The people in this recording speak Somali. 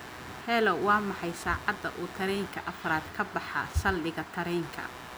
hello waa maxay saacada uu tareenka afraad ka baxaa saldhiga tareenka